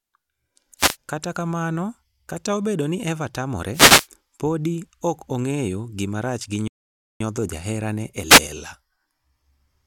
Kata kamano, kata obedo ni Eva tamore, podi ok ong'eyo gima rach gi nyodho jaherane e lela.